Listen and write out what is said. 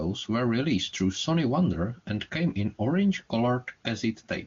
were released through Sony Wonder and came in orange-colored cassette